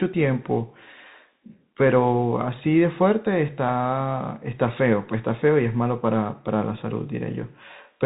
tiempo, pero así de fuerte está, está feo, pues está feo y es malo para, para la salud, diré yo.